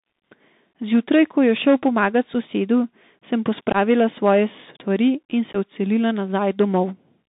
Zjutraj, ko je šel pomagat sosedu, sem pospravila svoje stvari in se odselila nazaj domov.